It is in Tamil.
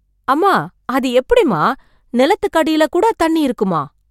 அம்மா. அது எப்படிமா ? நிலத்துக்கு அடியில கூட தண்ணி இருக்குமா ?